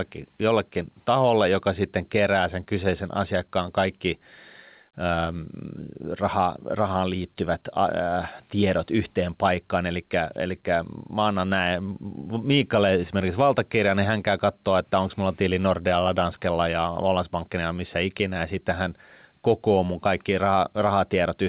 jollekin, jollekin taholle, joka sitten kerää sen kyseisen asiakkaan kaikki äm, raha, rahaan liittyvät ä, tiedot yhteen paikkaan. Eli, eli mä annan näin Miikalle esimerkiksi valtakirjan, niin hän käy katsoa, että onko mulla tili Nordealla, Danskella ja ja missä ikinä, ja sitten hän – kokoa mun kaikki rah- rahatiedot